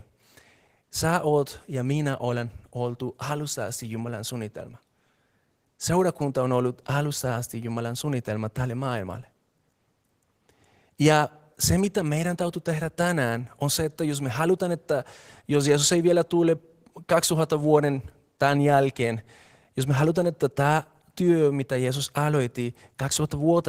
Sä oot ja minä olen oltu alusta asti Jumalan suunnitelma. Seurakunta on ollut alusta asti Jumalan suunnitelma tälle maailmalle. Ja se, mitä meidän täytyy tehdä tänään, on se, että jos me halutaan, että jos Jeesus ei vielä tule 2000 vuoden tämän jälkeen, jos me halutaan, että tämä työ, mitä Jeesus aloitti 2000 vuotta